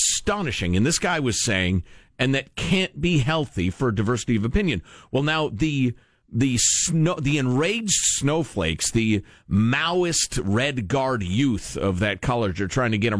astonishing. And this guy was saying, and that can't be healthy for diversity of opinion. Well, now the the snow, the enraged snowflakes, the Maoist Red Guard youth of that college are trying to get him